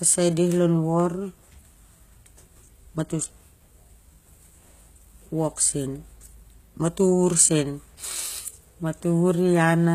kasai adeh lon wor wok sen ma to wur sen ma to wurwur ian